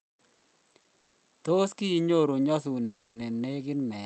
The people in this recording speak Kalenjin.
tos kinyoru nyasut ne negit